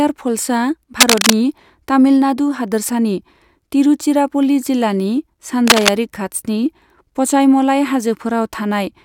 फल्सआ भारतनि, तामिलनाडु हादोरसानि, तिरुचिरापल्ली जिल्लानि, सानजायारि घात्सनि पचाईमलाई हाजोफोराव थानाय